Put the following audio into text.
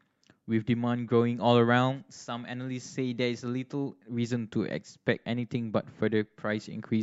with demand growing all around some analysts say there is little reason to expect anything but further price